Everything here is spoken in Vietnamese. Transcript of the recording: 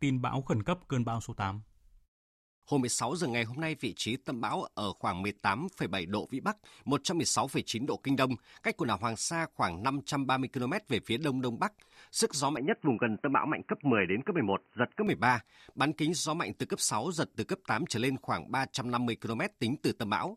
tin bão khẩn cấp cơn bão số 8. Hồi 16 giờ ngày hôm nay, vị trí tâm bão ở khoảng 18,7 độ Vĩ Bắc, 116,9 độ Kinh Đông, cách quần đảo Hoàng Sa khoảng 530 km về phía đông đông bắc. Sức gió mạnh nhất vùng gần tâm bão mạnh cấp 10 đến cấp 11, giật cấp 13. Bán kính gió mạnh từ cấp 6, giật từ cấp 8 trở lên khoảng 350 km tính từ tâm bão.